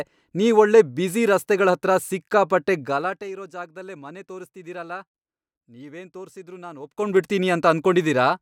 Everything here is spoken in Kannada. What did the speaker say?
ನೀವೊಳ್ಳೆ ಬ್ಯುಸಿ ರಸ್ತೆಗಳ್ಹತ್ರ, ಸಿಕ್ಕಾಪಟ್ಟೆ ಗಲಾಟೆ ಇರೋ ಜಾಗ್ದಲ್ಲೇ ಮನೆ ತೋರುಸ್ತಿದೀರಲ್ಲ? ನೀವೇನ್ ತೋರ್ಸಿದ್ರೂ ನಾನ್ ಒಪ್ಕೊಂಡ್ಬಿಡ್ತೀನಿ ಅನ್ಕೊಂಡಿದೀರ,